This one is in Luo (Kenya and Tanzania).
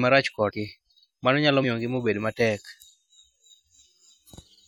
marach kodgi, mano nyalo miyo ngima obed matek.